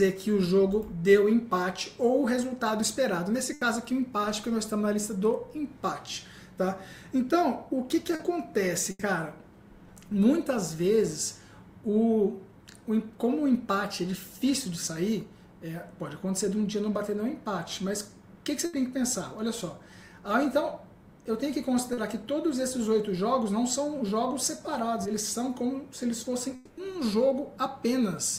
que o jogo deu empate ou o resultado esperado. Nesse caso aqui, o empate, porque nós estamos na lista do empate, tá? Então, o que que acontece, cara? muitas vezes, o, o como o empate é difícil de sair, é, pode acontecer de um dia não bater nenhum empate, mas o que, que você tem que pensar? Olha só. Ah, então, eu tenho que considerar que todos esses oito jogos não são jogos separados, eles são como se eles fossem um jogo apenas.